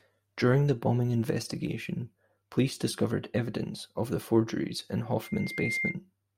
During the bombing investigation, police discovered evidence of the forgeries in Hofmann's basement.